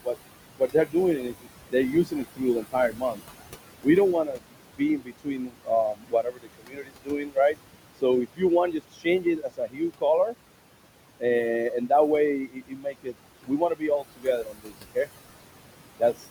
what what they're doing is, is they're using it through the entire month. We don't want to be in between um, whatever the community is doing, right? So if you want, just change it as a hue color, and, and that way it, it make it. We want to be all together on this, okay? That's